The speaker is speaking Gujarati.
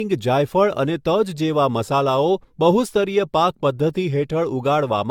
જાયફળ અને તજ જેવા મસાલાઓ બહુસ્તરીય પાક પદ્ધતિ હેઠળ ઉગાડવામાં